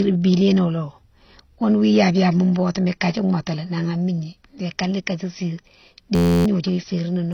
biléwo, ghounne wo iyabe iyabe botouma ikadji motou nan ha migna, ikane lé kadji sire di gnodiou iférine noungma